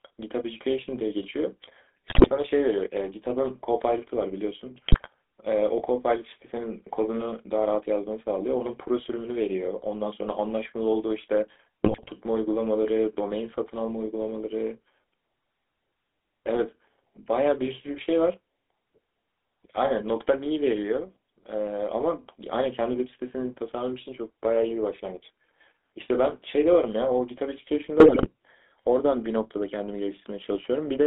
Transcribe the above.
Kitap Education diye geçiyor. İşte sana şey veriyor. E, kitabın Copilot'ı var biliyorsun. E, o Copilot işte senin kodunu daha rahat yazmanı sağlıyor. Onun pro sürümünü veriyor. Ondan sonra anlaşmalı olduğu işte not tutma uygulamaları, domain satın alma uygulamaları. Evet. Baya bir sürü bir şey var. Aynen nokta mi veriyor. Ee, ama aynen kendi web sitesini tasarlam için çok bayağı iyi bir başlangıç. İşte ben şeyde varım ya o GitHub Education'da varım. Oradan bir noktada kendimi geliştirmeye çalışıyorum. Bir